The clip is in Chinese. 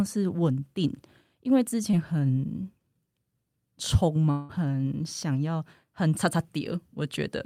是稳定，因为之前很冲嘛，很想要，很擦擦掉，我觉得